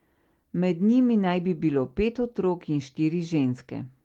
Med njimi naj bi bilo pet otrok in štiri ženske.